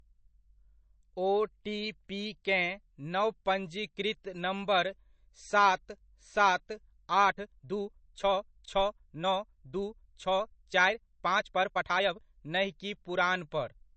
ओ.टी.पीकेँ नव पञ्जीकृत नम्बर सात सात आठ दू छओ छओ नओ दू छओ चारि पाँच पर पठायब ना कि पुरानपर।